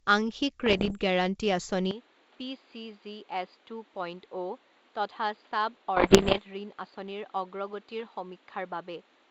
আংশিক credit guarantee আঁচনি P C G S two point O তথা ছাবঅৰ্ডিনেট ঋণ আঁচনিৰ অগ্ৰগতিৰ সমীক্ষাৰ বাবে